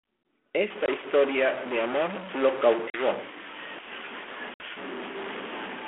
Esa historia de amor lo cautivó.